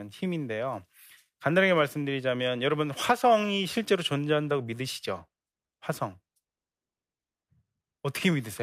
힘인데요. 간단하게 말씀드리자면 여러분 화성이 실제로 존재한다고 믿으시죠? 화성. 어떻게 믿으세요?